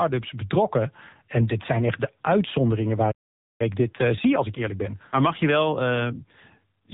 start-ups betrokken. En dit zijn echt de uitzonderingen waar ik dit eh, zie, als ik eerlijk ben. Maar mag je wel eh,